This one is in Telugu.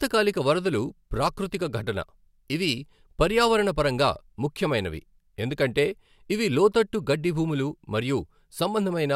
నియతకాలిక వరదలు ప్రాకృతికఘటన, ఇవి పర్యావరణపరంగా ముఖ్యమైనవి ఎందుకంటే ఇవి లోతట్టు గడ్డి భూములు మరియు సంబంధమైన